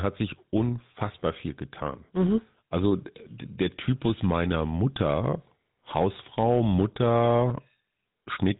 hat sich unfassbar viel getan. Mhm. Also der Typus meiner Mutter, Hausfrau, Mutter, Schnittchen